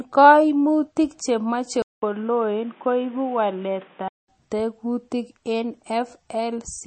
koimutik chemoche koloen, koibu waletab tekutik en FLCN